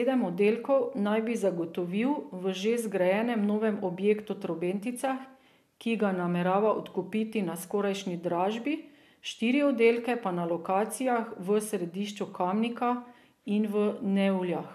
Sedem oddelkov naj bi zagotovil v že zgrajenem novem objektu Trobentica, ki ga namerava odkupiti na skorajšnji dražbi, štiri oddelke pa na lokacijah v središču Kamnika in v Nevljah.